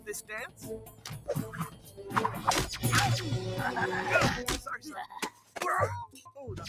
this dance? sorry, sorry. Oh, not